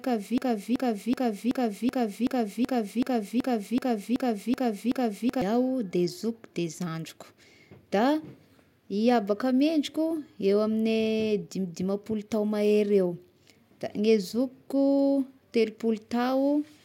fiagnakaviako iaho, de zokiko, de zandriko, da iabako amy iendriko eo amin'gne dimidimapolo tao mahery eo, da ne zokiko telopolo tao,